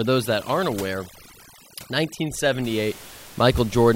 those that aren't aware, 1978, Michael Jordan